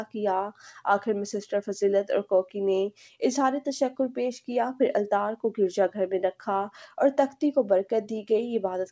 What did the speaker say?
किया आखिर में सिस्टर फजीलत और कोकी ने इजहार तशक् पेश किया फिर अलतार को गिरजाघर में रखा और तख्ती को बरकत दी गई इबादत